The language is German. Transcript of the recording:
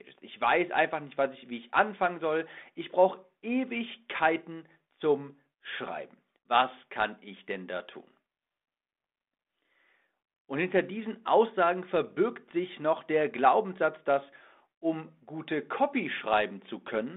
Ich weiß einfach nicht, was ich, wie ich anfangen soll. Ich brauche Ewigkeiten zum Schreiben. Was kann ich denn da tun? Und hinter diesen Aussagen verbirgt sich noch der Glaubenssatz, dass um gute Copy schreiben zu können,